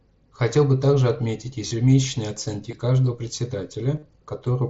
Хотел бы также отметить ежемесячные оценки каждого Председателя, которые